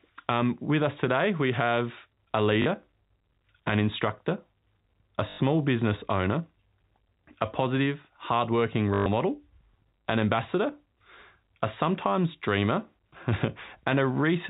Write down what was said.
Um, with us today, we have a leader, an instructor, a small business owner, a positive, hardworking role model, an ambassador, a sometimes dreamer, and a recently